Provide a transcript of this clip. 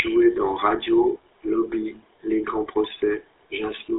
joué dans Radio, Lobby, Les Grands procès, Jasmine